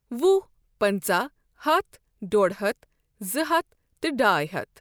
وُہ پنٛژاہ ہتھ ڈۄڈ ہتھ زٕ ہتھ تہٕ ڈاے ہتھ۔